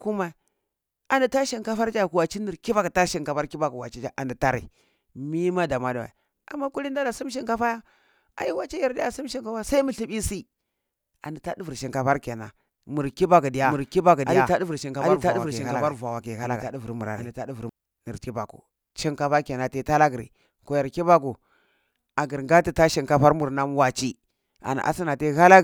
kumwəi agi thai shinkafa wachi ni tha shinkafar kibaku wachi za ani tari mima damua adiwəi, amma kulini ndada sum shinkafaya ai wachi yarda ya sum shinkafawa sai mithiɓi si ani tha duvur shinkafar kenan. Mur kibaku diya adi tha duvur vua kayi halayya ani tha duvur murari nir kibaka, shinka kenan tiya tha lagiri kwaya kibaku agrin ngati tha shinkafar mur nam wachi ani asna tiyi halagri